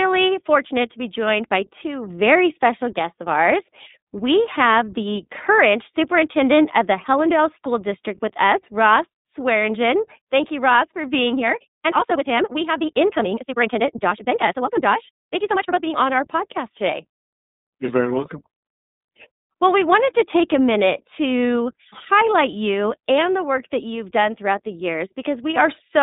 really fortunate to be joined by two very special guests of ours. We have the current superintendent of the Helendale School District with us, Ross Swearingen. Thank you, Ross, for being here. And also with him, we have the incoming superintendent, Josh Behnke. So, welcome, Josh. Thank you so much for both being on our podcast today. You're very welcome. Well, we wanted to take a minute to highlight you and the work that you've done throughout the years because we are so